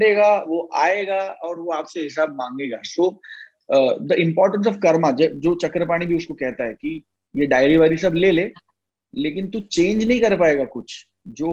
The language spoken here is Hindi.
ढूंढेगा वो आएगा और वो आपसे हिसाब मांगेगा so the importance of karma जो चक्रपाणी भी उसको कहता है कि ये डायरी वायरी सब ले ले लेकिन तू चेंज नहीं कर पाएगा कुछ जो